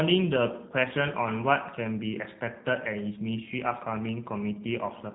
the question on what can be expected at is ministry upcoming Committee of